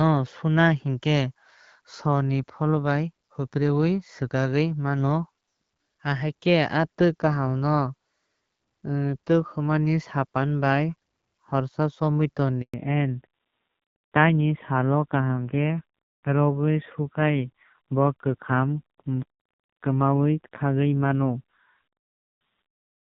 no suna hinkhe sor ni folo bai hupre ui swkagwi mano. Ahaikhe aa twk kwkham no twk humani saban bai horsa chamui tondi tei taini sal o kaham khe ragwi sukhai bo kwkham manui kagwui mano.